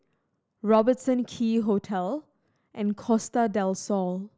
Robertson Quay Hotel and Costa Del Sol